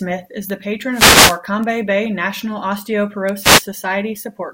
Smith is the Patron of the Morecambe Bay National Osteoporosis Society Support